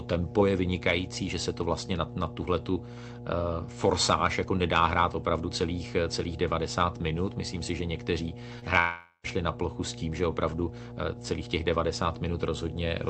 tempo je vynikající, že se to vlastně na, na tuhletu uh, forsáž jako nedá hrát opravdu celých, celých 90 minut. Myslím si, že někteří hráči šli na plochu s tím, že opravdu celých těch 90 minut rozhodně,